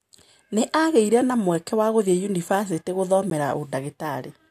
Nĩ aagĩire na mweke wa gũthiĩ yunibacĩtĩ gũthomera ũndagĩtarĩ.